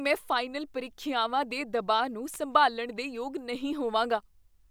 ਮੈਂ ਫਾਈਨਲ ਪ੍ਰੀਖਿਆਵਾਂ ਦੇ ਦਬਾਅ ਨੂੰ ਸੰਭਾਲਣ ਦੇ ਯੋਗ ਨਹੀਂ ਹੋਵਾਂਗਾ।